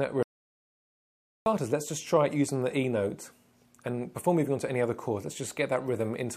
that rhythm. starters, let's just try using the E note. And before moving on to any other chords, let's just get that rhythm into